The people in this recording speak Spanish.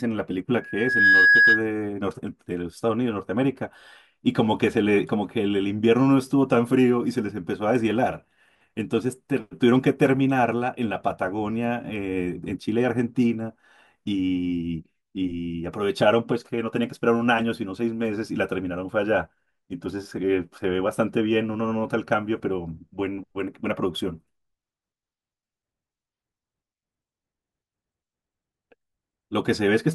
en la película que es, en el norte pues, de, norte- de los Estados Unidos, Norteamérica, y como que, se le, como que el, el invierno no estuvo tan frío y se les empezó a deshielar. Entonces te- tuvieron que terminarla en la Patagonia, eh, en Chile y Argentina, y, y aprovecharon pues que no tenían que esperar un año, sino seis meses, y la terminaron fue allá. Entonces eh, se ve bastante bien, uno no nota el cambio, pero buen, buen- buena producción. Lo que se ve es que